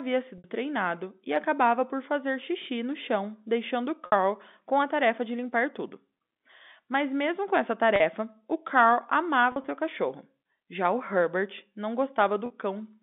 havia sido treinado e acabava por fazer xixi no chão, deixando Carl com a tarefa de limpar tudo. Mas, mesmo com essa tarefa, o Carl amava o seu cachorro. Já o Herbert não gostava do cão